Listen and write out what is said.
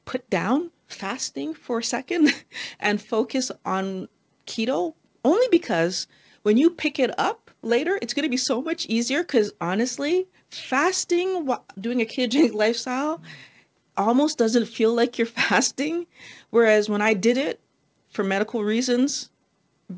put down fasting for a second and focus on keto only because when you pick it up later, it's going to be so much easier because honestly, fasting, doing a ketogenic lifestyle, almost doesn't feel like you're fasting. Whereas when I did it for medical reasons